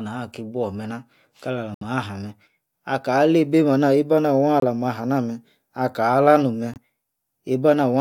nah ki bwuor meh-nah, kala-lah mah-ha meh, akala no'm meh, eibah-nah